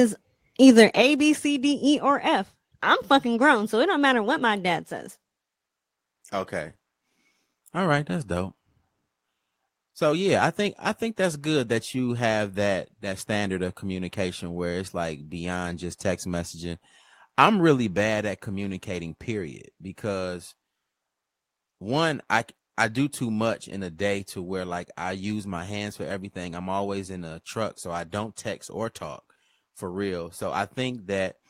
either A, B, C, D, E, or F. I'm fucking grown, so it don't matter what my dad says. Okay. All right, that's dope. So yeah, I think I think that's good that you have that that standard of communication where it's like beyond just text messaging. I'm really bad at communicating period because one I I do too much in a day to where like I use my hands for everything. I'm always in a truck, so I don't text or talk for real. So I think that